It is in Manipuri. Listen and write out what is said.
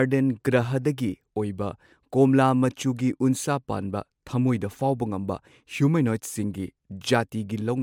ꯑꯔꯗꯦꯟ ꯒ꯭ꯔꯍꯗꯒꯤ ꯑꯣꯏꯕ ꯀꯣꯝꯂꯥ ꯃꯆꯨꯒꯤ ꯎꯟꯁꯥ ꯄꯥꯟꯕ ꯊꯃꯣꯏꯗ ꯐꯥꯎꯕ ꯉꯝꯕ ꯍ꯭ꯌꯨꯃꯦꯅꯣꯏꯗꯁꯤꯡꯒꯤ ꯖꯥꯇꯤꯒꯤ